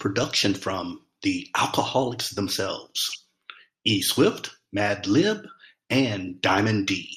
production from Tha Alkoholiks themselves, E-Swift, Madlib and Diamond D.